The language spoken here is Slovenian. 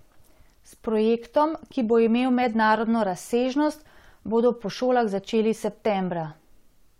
S projektom, ki bo imel mednarodno razsežnost, bodo po šolah začeli septembra.